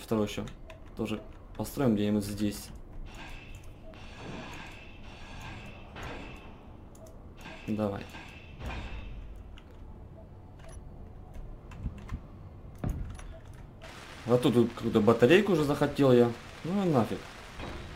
второй еще тоже построим где-нибудь здесь. Давай. А тут, тут какую-то батарейку уже захотел я. Ну и нафиг.